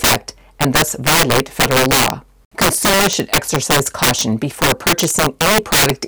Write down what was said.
effect and thus violate federal law. Consumers should exercise caution before purchasing any product